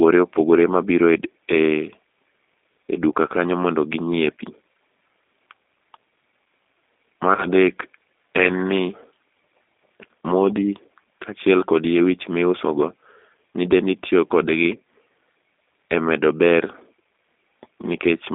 opogore mabiro e duka kanyo mondo ginyiepi. Mar adek en ni modhi kaachiel kod yie wich miusogo gin ema itiyo kodgi emedo ber nikech